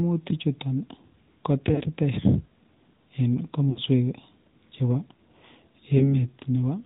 koimutik chuton ko ter ter en komoswek chebo nebo